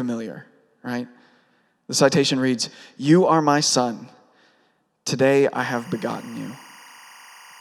familiar, right? The citation reads, You are my son. Today I have begotten you.